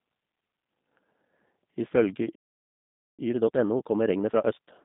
I følge yr.no kommer regnet fra øst.